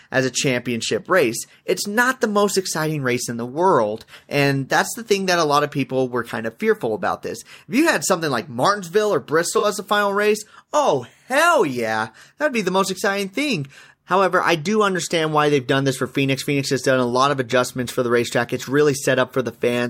as a championship race. It's not the most exciting race in the world, and that's the thing that a lot of people were kind of fearful about this. If you had something like Martinsville or Bristol as the final race, oh hell yeah, that'd be the most exciting thing. However, I do understand why they've done this for Phoenix. Phoenix has done a lot of adjustments for the racetrack. It's really set up for the fans,